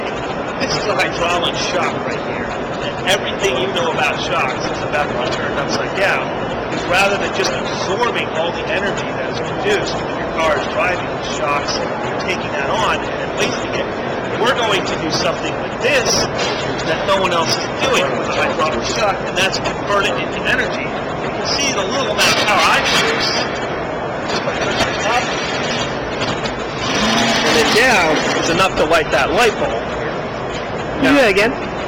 this is a hydraulic shock right here. And everything you know about shocks is about to be turned upside down. is rather than just absorbing all the energy that is produced when your car is driving shocks, you're taking that on and then wasting it. We're going to do something with this that no one else is doing with a hydraulic shock, and that's convert it into energy. You can see the little amount of power I produce down is enough to light that light bulb. Now, Do that again.